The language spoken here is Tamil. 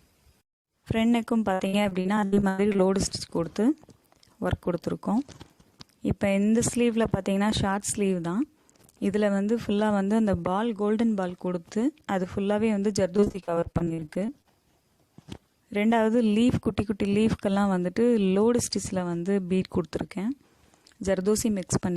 ஃப்ரண்ட் நெக்கும் பார்த்தீங்க அப்படின்னா அதே மாதிரி லோடு ஸ்டிச் கொடுத்து ஒர்க் கொடுத்துருக்கோம் இப்போ இந்த ஸ்லீவில் பார்த்தீங்கன்னா ஷார்ட் ஸ்லீவ் தான் இதில் வந்து ஃபுல்லாக வந்து அந்த பால் கோல்டன் பால் கொடுத்து அது ஃபுல்லாகவே வந்து ஜர்தோசி கவர் பண்ணியிருக்கு ரெண்டாவது லீஃப் குட்டி குட்டி லீஃப்க்கெல்லாம் வந்துட்டு லோடு ஸ்டிச்சில் வந்து பீட் கொடுத்துருக்கேன் ஜர்தோசி மிக்ஸ்